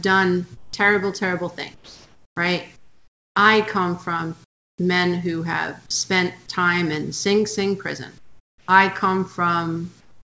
done terrible, terrible things, right? I come from men who have spent time in Sing Sing prison. I come from